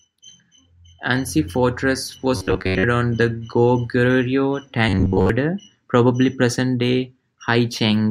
Ansi Fortress was located on the Goguryeo-Tang border, probably present-day Haicheng.